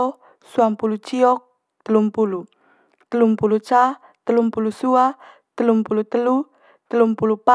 suampulu ciok telumpulu. Telumpulu ca telumpulu sua telumpulu telu telumpulu